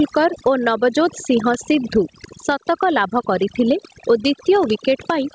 ତେନ୍ଦୁଲ୍‌କର୍‌ ଓ ନବଜୋତ୍‌ ସିଂହ ସିଦ୍ଧୁ ଶତକ ଲାଭ କରିଥିଲେ ଓ ଦ୍ୱିତୀୟ ୱିକେଟ୍ ପାଇଁ